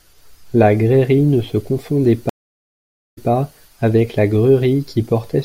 La grairie ne se confondait pas avec la gruerie qui portait